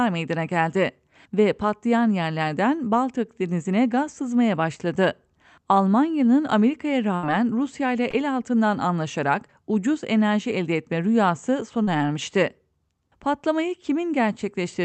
meydana geldi ve patlayan yerlerden Baltık denizine gaz sızmaya başladı. Almanya'nın Amerika'ya rağmen Rusya ile el altından anlaşarak ucuz enerji elde etme rüyası sona ermişti. Patlamayı kimin gerçekleştirdiği